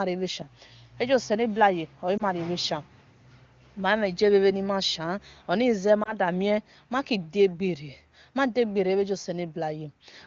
maravash ajaselebuaya oimaravash mamegavaranim ash oaze madami maki dagere madagerevojo selebuaya